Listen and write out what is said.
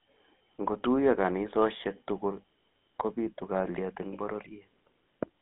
ngo tuyo kanisosheck tugul ko pitu kalyet eng pororiet